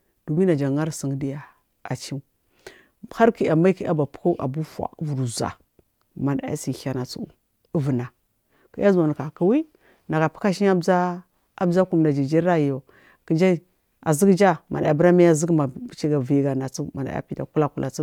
ɗugu naza angari sun ɗuniya achu harku yam ai aba puthu abu fuwa uvurzua manaya asi hiyana tsuwhi ivir ɗa kuya zuwana kuwi nagu apukarza kumna jijirira yu azugu manaya abera mai azugu tsu ma viyi gana piɗasu kulakula